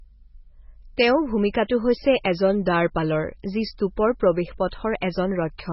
তেওঁ ভূমিকাটো হৈছে এজন দ্বাৰপালৰ, যি স্তূপৰ প্ৰৱেশপথৰ এজন ৰক্ষক।